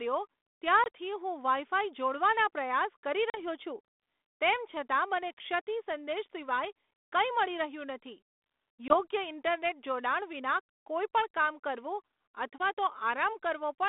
કર્યો ત્યારથી હું વાઈ ફાઈ જોડવાના પ્રયાસ કરી રહ્યો છું, તેમ છતાં મને ક્ષતિ સંદેશ સિવાય કંઈ મળી રહ્યું નથી. યોગ્ય ઈન્ટરનેટ જોડાણ વિના કોઈપણ કામ કરવું અથવા તો આરામ કરવો